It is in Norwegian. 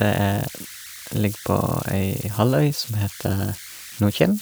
Det er ligger på ei halvøy som heter Nordkinn.